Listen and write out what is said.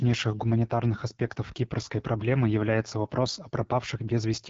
важных гуманитарных аспектов кипрской проблемы является вопрос о пропавших без вести